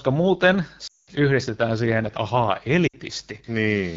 muuten se yhdistetään siihen, että ahaa, elitisti. Niin.